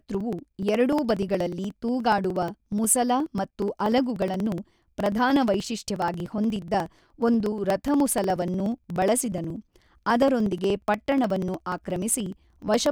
ಎರಡೂ ಬದಿಗಳಲ್ಲಿ ತೂಗಾಡುವ ಮುಸಲ ಮತ್ತು ಅಲಗುಗಳನ್ನು ಪ್ರಧಾನ ವೈಶಿಷ್ಟ್ಯವಾಗಿ ಹೊಂದಿದ್ದ ಒಂದು ರಥಮುಸಲವನ್ನು ಬಳಸಿದನು, ಅದರೊಂದಿಗೆ ಪಟ್ಟಣವನ್ನು ಆಕ್ರಮಿಸಿ